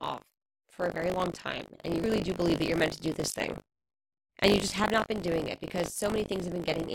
off for a very long time and you really do believe that you're meant to do this thing and you just have not been doing it because so many things have been getting